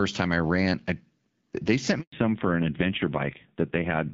first time I ran. I, they sent some for an adventure bike that they had.